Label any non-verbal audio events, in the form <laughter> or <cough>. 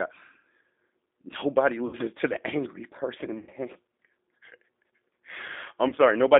God. Nobody <laughs> listens to the angry person, man. <laughs> I'm sorry. Nobody